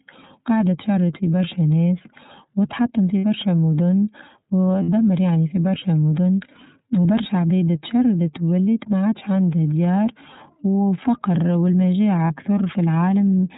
قاعدة تشرد في برشا ناس وتحطم في برشا مدن وتدمر يعني في برشا مدن وبرشا عباد تشردت وولات ما عادش عندها ديار وفقر والمجاعة كثر في العالم